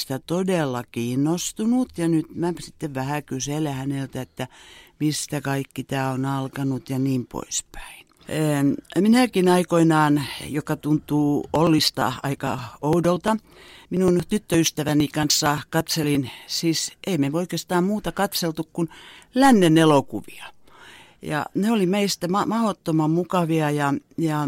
todella kiinnostunut ja nyt mä sitten vähän kyselen häneltä, että mistä kaikki tämä on alkanut ja niin poispäin. Minäkin aikoinaan, joka tuntuu Ollista aika oudolta, minun tyttöystäväni kanssa katselin, siis ei me oikeastaan muuta katseltu kuin lännen elokuvia. Ja ne oli meistä ma- mahdottoman mukavia ja, ja